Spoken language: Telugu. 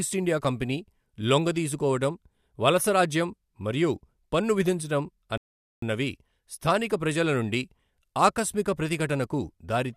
ఈస్టిండియా కంపెనీ లొంగదీసుకోవడం, వలసరాజ్యం మరియు పన్ను విధించడం అన్నవి స్థానిక ప్రజల నుండి ఆకస్మిక ప్రతిఘటనకు